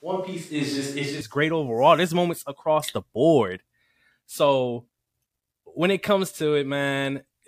One Piece is just it's just great overall. There's moments across the board. So when it comes to it, man,